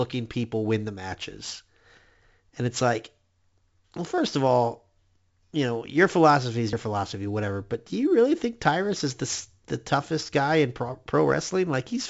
looking people win the matches. And it's like, well, first of all, you know, your philosophy is your philosophy, whatever. But do you really think Tyrus is the the toughest guy in pro-, pro, wrestling. Like he's